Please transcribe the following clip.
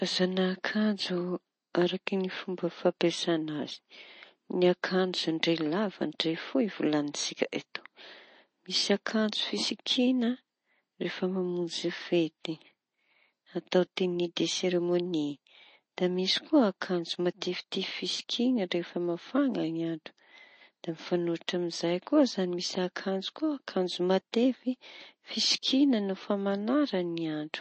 Karazana akanjo miaraky fomba fampiasa azy. Ny akanjo ndre lava ndre fohy volañintsika eto. Misy akanjo fisikiña rehefa mamonjy fety atô teni de seremôni iñy. Da misy koa akanjo matifitify fisikiña rehefa mafaña ny andro. Da mifañohitra amizay koa zañy misy koa akanjo mateviñy fisikiña no fa mañara ny andro.